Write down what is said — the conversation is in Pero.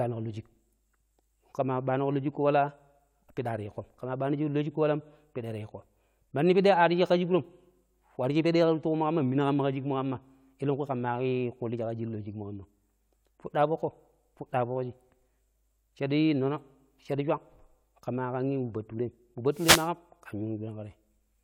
kulani ƙa lo shiƙ ƙema ɓanuƙo lo shiƙƙo wala piɗa ar iƙƙom manni pidi a riji ƙa shiƙrom warji ƙa piɗai minu ƙamma kashiƙmu ƙamma elenƙu ƙamma a ƙulji ƙa shiƙmu ƙammam, fuɗɗo ya foƙ ya foƙƙo ya foƙ shaɗu cshwag shaɗu nonoo ƙema ƙema ƙa we baturenm, wo bature ma ƙam ƙen yun shuran ƙa te.